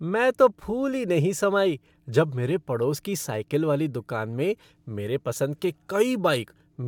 मैं तो फूली नहीं समाई जब मेरे पड़ोस की साइकिल वाली दुकान में मेरे पसंद के कई बाइक